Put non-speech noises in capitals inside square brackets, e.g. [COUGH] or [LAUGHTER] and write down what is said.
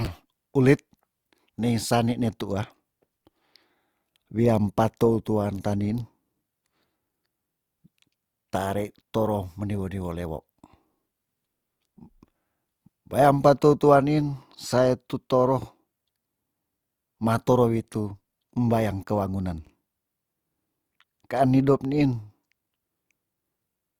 [NOISE] ulit neing sani ne tuah wiam patou tuan tanin tarek toro meniwo niwo lewo peam patou touan niin saye tu toro ma toro witu mbayang ke wangunan kean nidop niin